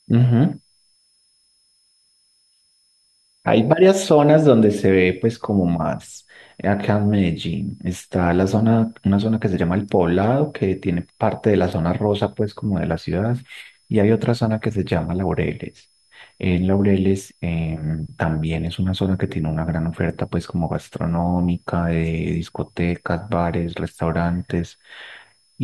Ujú. Hay varias zonas donde se ve pues como más eh, acá en Medellín. Está la zona, una zona que se llama El Poblado, que tiene parte de la zona rosa pues como de la ciudad, y hay otra zona que se llama Laureles. En Laureles em, también es una zona que tiene una gran oferta pues como gastronómica, de discotecas, bares, restaurantes,